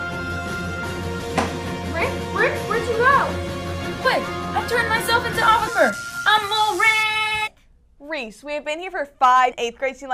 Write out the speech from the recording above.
quick! I've turned myself into Avogadro's number! I'm Ulrich! Reese, we have been here for five eighth grade seem